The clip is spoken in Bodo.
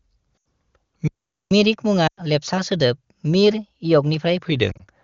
मिरिक मुङा लेप्चा सोदोब मीर-य'कनिफ्राय फैदों